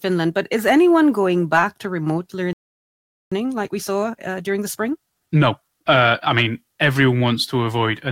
Finland. But is anyone going back to remote learning like we saw uh, during the spring? No, uh, I mean, everyone wants to avoid a